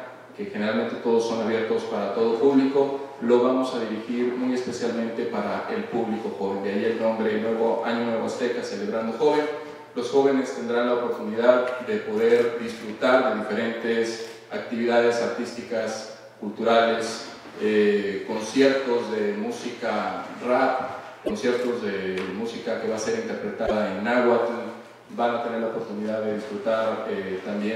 que generalmente todos son abiertos para todo público, lo vamos a dirigir muy especialmente para el público joven el nombre Nuevo Año Nuevo Azteca, Celebrando Joven, los jóvenes tendrán la oportunidad de poder disfrutar de diferentes actividades artísticas, culturales, eh, conciertos de música rap, conciertos de música que va a ser interpretada en náhuatl, van a tener la oportunidad de disfrutar eh, también